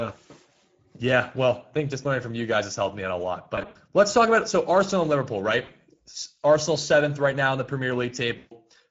Yeah, well, I think just learning from you guys has helped me out a lot. But let's talk about so Arsenal and Liverpool, right? Arsenal seventh right now in the Premier League table.